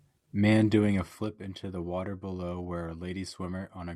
Man doing a flip into the water below where a lady swimmer on a